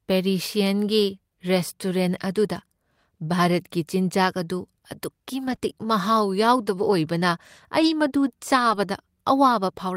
ꯄꯦꯔꯤꯁꯤꯌꯟꯒꯤ restaurant ꯑꯗꯨꯗ ꯚꯥꯔꯠꯀꯤ ꯆꯤꯟꯖꯥꯛ ꯑꯗꯨ ꯑꯗꯨꯛꯀꯤ ꯃꯇꯤꯛ ꯃꯍꯥꯎ ꯌꯥꯎꯗꯕ ꯑꯣꯏꯕꯅ ꯑꯩ ꯃꯗꯨ ꯆꯥꯕꯗ ꯑꯋꯥꯕ